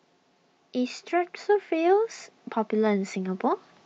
is Strepsils popular in Singapore